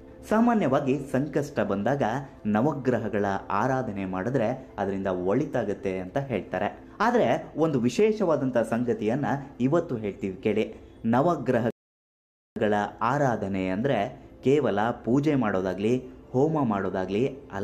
ಸಾಮಾನ್ಯವಾಗಿ ಸಂಕಷ್ಟ ಬಂದಾಗ ನವಗ್ರಹಗಳ ಆರಾಧನೆ ಮಾಡಿದ್ರೆ ಅದರಿಂದ ಒಳಿತಾಗುತ್ತೆ ಅಂತ ಹೇಳ್ತಾರೆ ಆದರೆ ಒಂದು ವಿಶೇಷವಾದಂಥ ಸಂಗತಿಯನ್ನು ಇವತ್ತು ಹೇಳ್ತೀವಿ ಕೇಳಿ ನವಗ್ರಹಗಳ ಆರಾಧನೆ ಅಂದರೆ ಕೇವಲ ಪೂಜೆ ಮಾಡೋದಾಗಲಿ ಹೋಮ ಮಾಡೋದಾಗಲಿ